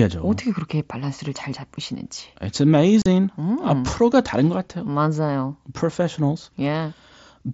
어떻게 그렇게 밸런스를 잘 잡으시는지. It's amazing. 음. 아, 프로가 다른 것 같아요. 맞아요. Professionals. Yeah.